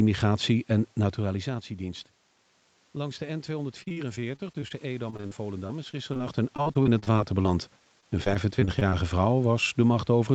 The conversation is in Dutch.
Immigratie- en Naturalisatiedienst. Langs de N244 tussen Edam en Volendam is gisternacht een auto in het water beland. Een 25-jarige vrouw was de macht over